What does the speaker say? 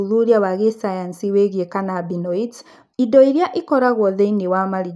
ũthuthuria wa gĩsayansi wĩgiĩ cannabinoids, indo iria ĩkoragwo thĩinĩ wa